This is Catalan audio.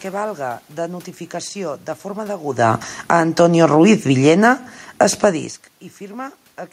valga de notificació de forma deguda a Antonio Ruiz Villena, expedisc i firme